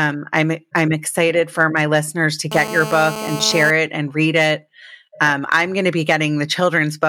um, I'm I'm excited for my listeners to get your book and share it and read it. Um, I'm going to be getting the children's book